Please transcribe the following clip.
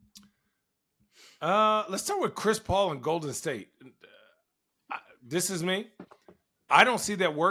Uh, let's start with Chris Paul and Golden State. Uh, this is me. I don't see that working